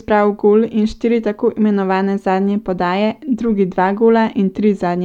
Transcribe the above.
zbral gol in štiri tako imenovane zadnje podaje, drugi dva gola in tri zadnje